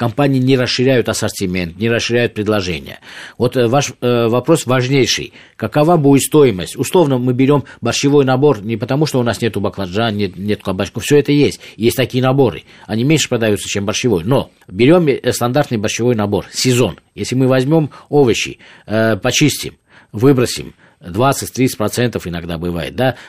компании не расширяют ассортимент, не расширяют предложение. Вот э, ваш э, вопрос важнейший. Какова будет стоимость? Условно мы берем борщевой набор не потому, что у нас нет баклажан, нет, нет кабачков, все это есть. Есть такие наборы. Они меньше продаются, чем борщевой. Но берем э, стандартный борщевой набор, сезон. Если мы возьмем овощи, э, почистим, выбросим – 20-30% иногда бывает, да,